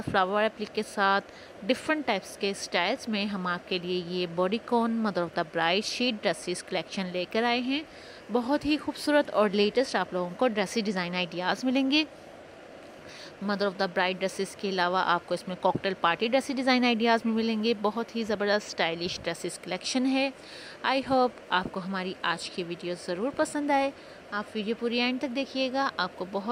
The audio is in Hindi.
फ्लावर एप्लिक के साथ डिफरेंट टाइप्स के स्टाइल्स में हम आपके लिए ये bodycon mother of the bride sheath dresses collection लेकर आए हैं बहुत ही खूबसूरत और लेटेस्ट आप लोगों को ड्रेसी डिज़ाइन आइडियाज़ मिलेंगे mother of the bride dresses के अलावा आपको इसमें cocktail party dressy design ideas में मिलेंगे बहुत ही ज़बरदस्त स्टाइलिश ड्रेसेस कलेक्शन है आई होप आपको हमारी आज की वीडियो ज़रूर पसंद आए आप वीडियो पूरी एंड तक देखिएगा आपको बहुत